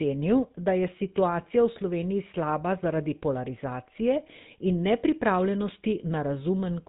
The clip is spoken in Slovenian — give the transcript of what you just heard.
ocenil, da je situacija v Sloveniji slaba zaradi polarizacije in nepripravljenosti na razumen